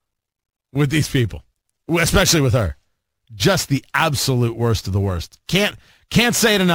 with these people, especially with her. Just the absolute worst of the worst. Can't can't say it